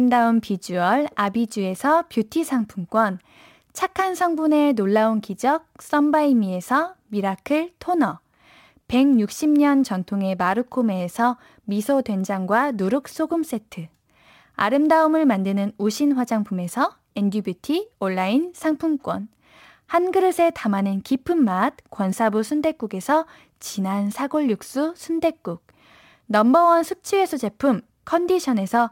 아름다운 비주얼 아비주에서 뷰티 상품권, 착한 성분의 놀라운 기적 썬바이미에서 미라클 토너, 160년 전통의 마르코메에서 미소 된장과 누룩 소금 세트, 아름다움을 만드는 우신 화장품에서 엔듀뷰티 온라인 상품권, 한 그릇에 담아낸 깊은 맛 권사부 순댓국에서 진한 사골 육수 순댓국 넘버원 숙취해소 제품 컨디션에서